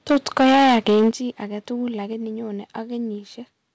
Tot koyaiyak eng' chi aketugul lakini nyone ak kenyisiek